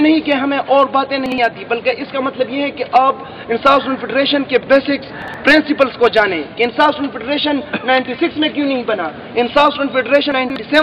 نہیں کہ ہمیں اور باتیں نہیں آتی بلکہ اس کا مطلب یہ ہے کہ آپ سن فیڈریشن کے بیسکس پرنسپلس کو جانیں کہ انصاف سن فیڈریشن 96 میں کیوں نہیں بنا انصاف سن فیڈریشن 97